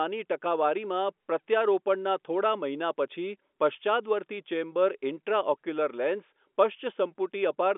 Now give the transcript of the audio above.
નાની ટકાવારીમાં, પ્રત્યારોપણનાં થોડા મહિના પછી પશ્ચાદવર્તી ચેમ્બર ઇન્ટ્રાઓક્યુલર લેન્સ પશ્ચસંપુટી